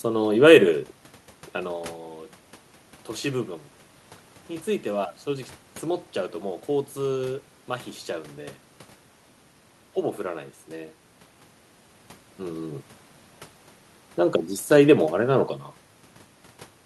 そのいわゆる、あの、都市部分については正直積もっちゃうともう交通麻痺しちゃうんで、ほぼ降らないですね。うんうん。なんか実際でもあれなのかな。